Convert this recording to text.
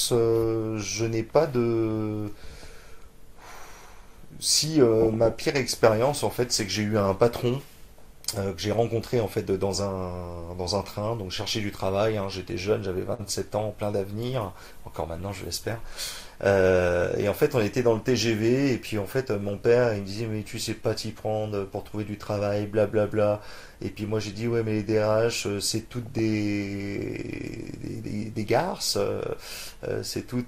euh, je n'ai pas de. Si euh, ma pire expérience, en fait, c'est que j'ai eu un patron euh, que j'ai rencontré en fait de- dans un, dans un train, donc chercher du travail, hein. j'étais jeune, j'avais 27 ans, plein d'avenir, encore maintenant je l'espère, euh, et en fait, on était dans le TGV, et puis en fait, euh, mon père, il me disait, mais tu sais pas t'y prendre pour trouver du travail, blablabla. Et puis moi, j'ai dit, ouais, mais les DRH, euh, c'est toutes des, des, des- des garces, euh, euh, c'est toutes,